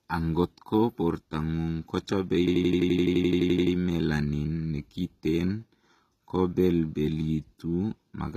angot ko bortangung kochobei melanin nekiten, kobelbelitu